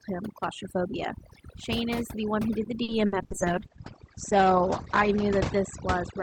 him claustrophobia. Shane is the one who did the DM episode. So I knew that this was